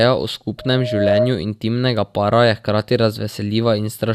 o skupnem življenju intimnega para je hkrati razveseljiva in